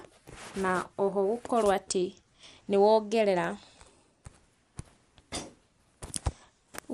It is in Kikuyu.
na oho gũkorwo atĩ nĩ wongerera,